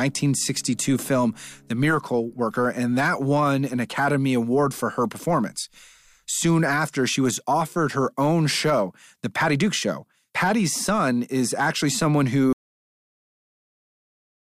1962 film The Miracle Worker, and that won an Academy Award for her performance. Soon after, she was offered her own show, The Patty Duke Show. Patty's son is actually someone who